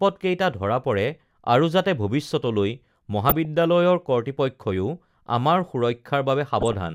কেইটা ধৰা পৰে আৰু যাতে ভৱিষ্যতলৈ মহাবিদ্যালয়ৰ কৰ্তৃপক্ষও আমাৰ সুৰক্ষাৰ বাবে সাৱধান